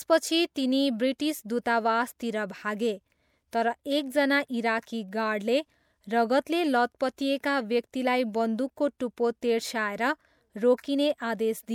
त्यसपछि तिनी ब्रिटिस दूतावासतिर भागे तर एकजना इराकी गार्डले रगतले लतपतिएका व्यक्तिलाई बन्दुकको टुप्पो तेर्स्याएर रोकिने आदेश